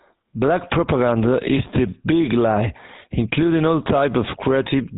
Black propaganda is the "big lie", including all types of creative